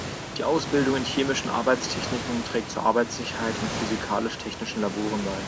Die Ausbildung in chemischen Arbeitstechniken trägt zur Arbeitssicherheit in physikalisch-technischen Laboren bei.